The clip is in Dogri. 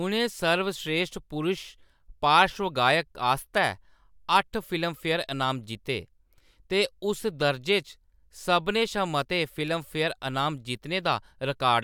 उʼनें सर्वस्रेश्ठ पुरुश पार्श्वगायक आस्तै अट्ठ फिल्मफेयर इनाम जित्ते ते उस दर्जे च सभनें शा मते फिल्मफेयर इनाम जित्तने दा रिकार्ड